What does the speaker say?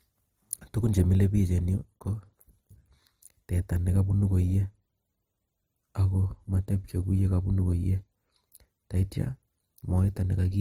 Tugun chemile ko teta nee kabunu koiyee ak ko matebche kou mabunu koiyee ndaitia Moita nee